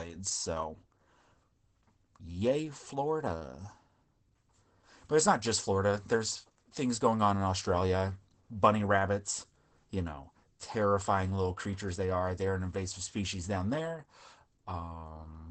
So, yay, Florida. But it's not just Florida, there's things going on in Australia bunny rabbits, you know, terrifying little creatures they are. They're an invasive species down there. Um,